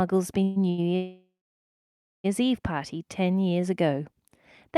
Mugglesby New Year's Eve party ten years ago. They